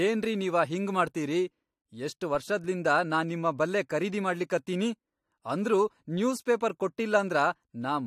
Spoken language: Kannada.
ಏನ್ರೀ ನೀವ ಹಿಂಗ ಮಾಡ್ತಿರಿ, ಎಷ್ಟ ವರ್ಷದ್ಲಿಂದ ನಾ ನಿಮ್ ಬಲ್ಲೇ ಖರೀದಿ ಮಾಡ್ಲಿಕತ್ತೀನಿ, ಅಂದ್ರೂ ನ್ಯೂಸ್ ಪೇಪರ್ ಕೊಟ್ಟಿಲ್ಲಾಂದ್ರ ನಾ